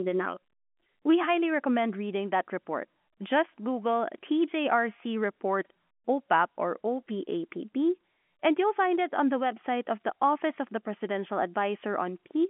Mindanao. We highly recommend reading that report. Just Google TJRC report OPAP or OPAPP, and you'll find it on the website of the Office of the Presidential Advisor on Peace,